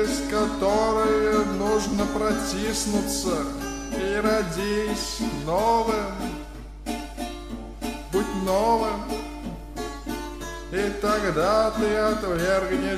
которые нужно протиснуться и родись новым, будь новым, и тогда ты отвергнешь